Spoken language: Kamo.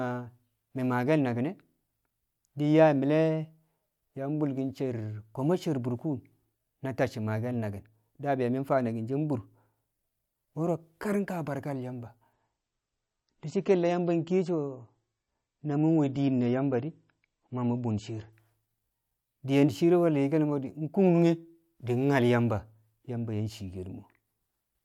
mmaake̱l naki̱n e̱ di̱ yaa mi̱le̱ yang bulkin she̱r, koomo she̱r burkuun na tacci̱ maake̱l naki̱n daa be̱ mi̱ faa naki̱n she̱ bur wo̱ro̱ kar ka barkal Yamba di̱ shi̱ ke̱lle̱ Yamba kiye so̱ na we̱ diin na Yamba di̱ ma mu̱ bun shi̱i̱r diye̱ shi̱i̱r nwe̱ li̱i̱ke̱l mo̱ di̱ kung nunge di̱ nyal Yamba, Yamba yang ciikel mo̱